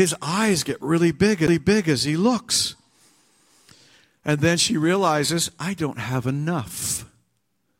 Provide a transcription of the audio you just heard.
his eyes get really big as he looks. And then she realizes, I don't have enough.